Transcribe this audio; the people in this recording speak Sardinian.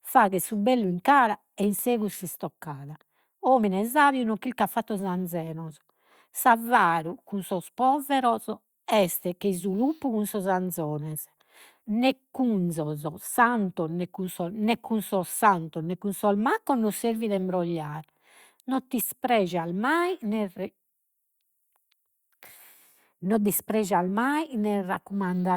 fagher su bellu in cara, e insegus s'istoccada, omine sabiu non chircat fattos anzenos. S'avaru cun sos poveros est chei su lupu cun sos anzones. Né santos né cun sos santos, né cun sos santos né cun sos maccos, non servit a imbrogliare, non ti mai ne' non disprejas né raccumandaziones,